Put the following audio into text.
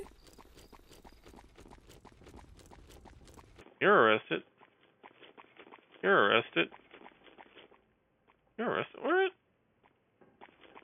You're arrested. You're arrested. You're arrested. Where?